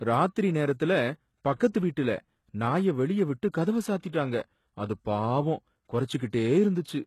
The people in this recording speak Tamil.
ராத்திரி நேரத்துல பக்கத்துக்கு வீட்டுல நாய வெளிய விட்டு கதவ சாத்திட்டாங்க, அது பாவம் குரைச்சிக்கிட்டே இருந்துச்சு.